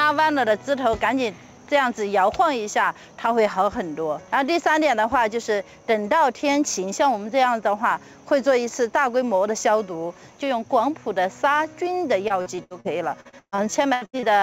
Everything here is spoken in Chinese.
弯了的枝头，赶紧。这样子摇晃一下，它会好很多。然后第三点的话，就是等到天晴，像我们这样的话，会做一次大规模的消毒，就用广谱的杀菌的药剂就可以了。嗯，千百剂的